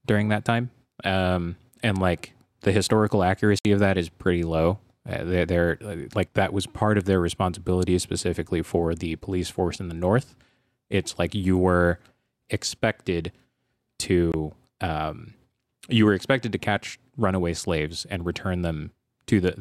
during that time, um, and like the historical accuracy of that is pretty low. Uh, they're, like that was part of their responsibility specifically for the police force in the north. It's like you were expected to um, you were expected to catch runaway slaves and return them to the,